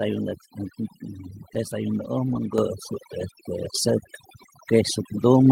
desayuna desayuno'ojmä nkä'su't säk quesuji'knhtumä,